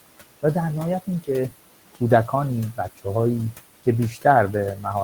و در نهایت اینکه کودکانی بچههایی که بیشتر به